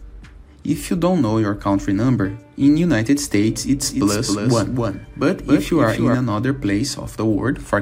If you don't know your country number, in United States it's plus 1. But if you are in another place of the world, for